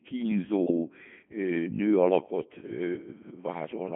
kínzó nő alakot vázolnak